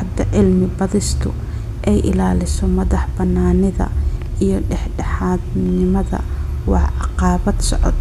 kooxda cilmi-baadhistu ay ilaaliso madaxbannaanida iyo dhexdhexaadnimada waa caqabad socota.